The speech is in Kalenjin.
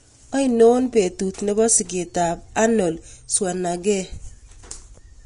Ainon betut ne po sigetap Arnold Scwarznegger